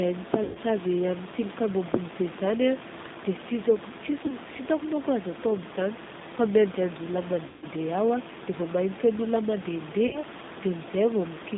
mpamosavy amin'ny tilikambo ambony be zany an dia tsitako, tsitako, tsitako moko azo atao amin'izany, fa miandriandry olona mandehandeha ao aho. Dia vao maheno feon'olona mandehandeha dia amizay iaho vao